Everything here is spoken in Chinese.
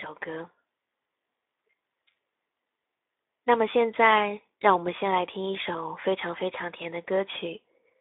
首歌。那么现在，让我们先来听一首非常非常甜的歌曲，